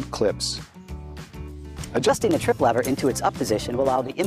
clips. Adjusting the trip lever into its up position will allow the